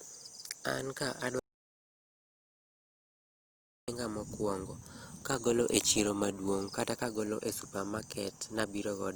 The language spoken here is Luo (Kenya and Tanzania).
An ka adwaro odiochienga mokwango ka agolo e chiro maduong', kata kagolo e supermarket nabirgodo